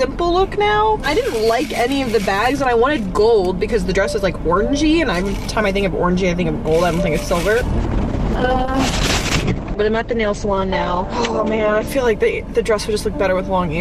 simple look now. I didn't like any of the bags, and I wanted gold because the dress is like orangey, and every time I think of orangey, I think of gold, I don't think of silver. Uh, but I'm at the nail salon now. Oh man, I feel like the, the dress would just look better with long